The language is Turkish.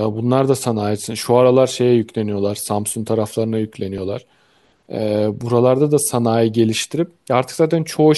bunlar da sanayisin. Şu aralar şeye yükleniyorlar. Samsun taraflarına yükleniyorlar. E, buralarda da sanayi geliştirip artık zaten çoğu